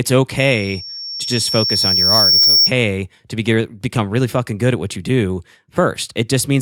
it's okay to just focus on your art. It's okay to be, become really fucking good at what you do first. It just means